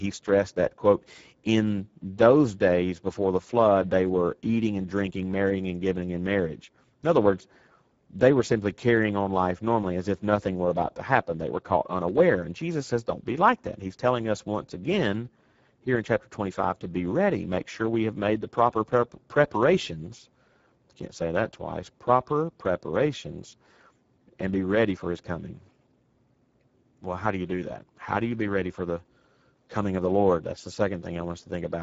he stressed that, quote, in those days before the flood, they were eating and drinking, marrying and giving in marriage. In other words, they were simply carrying on life normally as if nothing were about to happen. They were caught unaware. And Jesus says, don't be like that. He's telling us once again here in chapter 25 to be ready. Make sure we have made the proper preparations. Can't say that twice. Proper preparations and be ready for his coming. Well, how do you do that? How do you be ready for the coming of the Lord? That's the second thing I want us to think about.